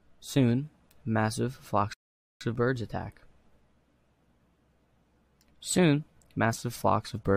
Soon, massive flocks of birds attack.